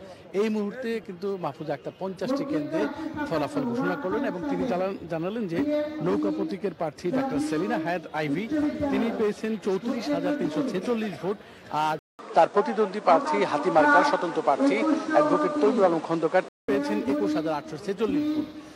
এই মুহূর্তে কিন্তু মাহফুজ আক্তার পঞ্চাশটি কেন্দ্রে ফলাফল ঘোষণা করলেন এবং তিনি জানালেন যে নৌকা প্রতীকের প্রার্থী ডাক্তার সেলিনা হায়াত আইভি তিনি পেয়েছেন চৌত্রিশ হাজার হাজার তিনশো ছেচল্লিশ ভোট আর তার প্রতিদ্বন্দ্বী প্রার্থী হাতিমার্কার স্বতন্ত্র প্রার্থী অ্যাডভোকেট তৈবুল আলম খন্দকার তিনি পেয়েছেন একুশ হাজার আটশো ছেচল্লিশ ভোট